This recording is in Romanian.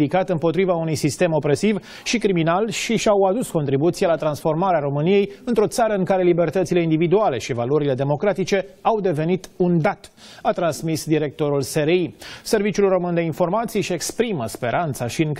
ridicat împotriva unui sistem opresiv și criminal și și-au adus contribuția la transformarea României într-o țară în care libertățile individuale și valorile democratice au devenit un dat, a transmis directorul serii SRI. Serviciul Român de Informații își exprimă speranța și